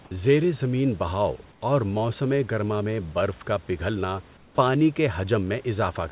زیر زمین بہاؤ اور موسم گرما میں برف کا پگھلنا پانی کے حجم میں اضافہ